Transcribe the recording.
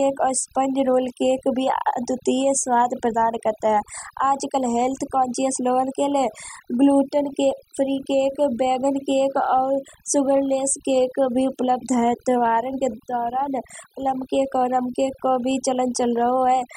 केक और sponge roll cake भी अद्वितीय स्वाद प्रदान करत हैं। आज काल हेल्थ कॉन्शियस लोगन के लय ग्लूटन के फ्री केक बैगन केक और शुगरलेस केक भी उपलब्ध हैं। त्योहारन के दौरान प्लम केक और अम केक को भी चलन चल रहो हैं।